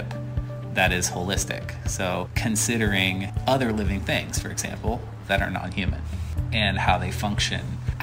that is holistic. So considering other living things, for example, that are non human and how they function